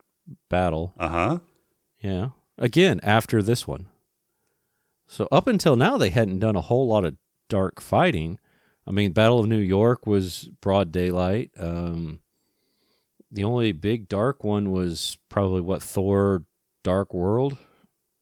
battle. Uh huh. Yeah. Again, after this one. So up until now, they hadn't done a whole lot of dark fighting. I mean, Battle of New York was broad daylight. Um, the only big dark one was probably what Thor Dark World.